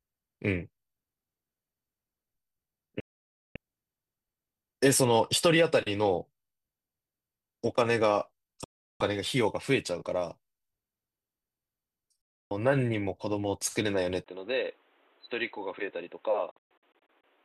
うん、うで、その、一人当たりのお金が、か金が、費用が増えちゃうから、の、何人も子供を作れないよねってので、一人っ子が増えたりとか、